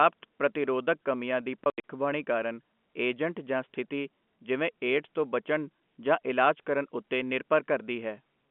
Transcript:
ਪ੍ਰਾਪਤ ਪ੍ਰਤੀਰੋਧਕ ਕਮੀਆਂ ਦੀ ਭਵਿੱਖਬਾਣੀ ਕਾਰਨ ਏਜੰਟ ਜਾਂ ਸਥਿਤੀ ਜਿਵੇਂ ਏਡਜ਼ ਤੋਂ ਬਚਣ ਜਾਂ ਇਲਾਜ ਕਰਨ ਉੱਤੇ ਨਿਰਭਰ ਕਰਦੀ ਹੈ।